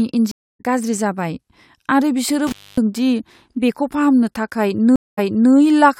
इन्जिनआ गाज्रि जाबाय आरो बिसोरो बुंदों दि बेखौ फाहामनो थाखाय नै लाख